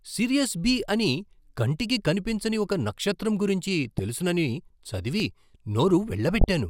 Sirius B అని కంటికి కనిపించని ఒక నక్షత్రం గురించి తెలుసునని చదివి, నోరు వెళ్ళబెట్టాను.